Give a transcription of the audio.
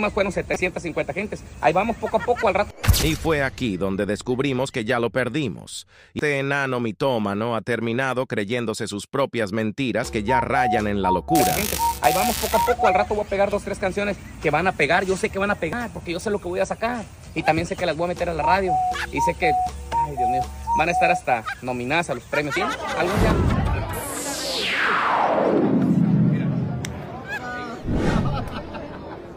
fueron 750 gentes. Ahí vamos poco a poco al rato. Y fue aquí donde descubrimos que ya lo perdimos. Y este enano mitómano ha terminado creyéndose sus propias mentiras que ya rayan en la locura. Ahí vamos poco a poco, al rato voy a pegar dos, tres canciones que van a pegar. Yo sé que van a pegar porque yo sé lo que voy a sacar. Y también sé que las voy a meter a la radio. Y sé que, ay Dios mío, van a estar hasta nominadas a los premios. ¿Sí? ¿Algún día?